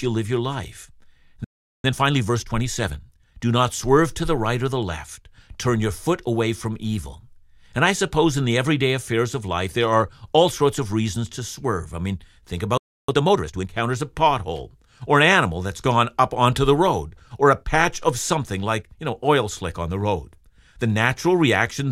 you live your life? And then finally, verse 27 Do not swerve to the right or the left, turn your foot away from evil. And I suppose in the everyday affairs of life, there are all sorts of reasons to swerve. I mean, think about the motorist who encounters a pothole, or an animal that's gone up onto the road, or a patch of something like, you know, oil slick on the road. The natural reaction